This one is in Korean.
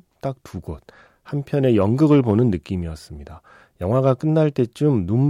딱 두 곳. 한편의 연극을 보는 느낌이었습니다. 영화가 끝날 때쯤 눈물이